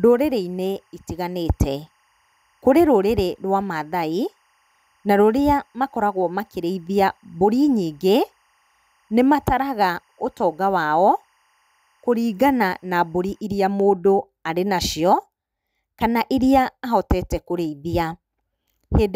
ndũrĩrĩ-inĩ itiganĩte. Kũrĩ rũrĩrĩ rwa Maathai, na rũrĩa makoragwo makĩrĩithia mbũri nyingĩ, nĩ mataraga ũtonga wao kũringana na mbũri iria mũndũ arĩ nacio, kana iria ahotete kũrĩithia. Hĩndĩ